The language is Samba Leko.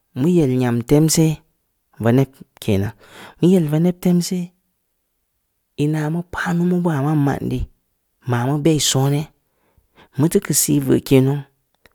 mu yel nyam tem she, vaneb kenan, mu yel vaneb tem she, ina mu numu mu bah man man di, ma mu bei soneh, mu teu keu sii veuke nau,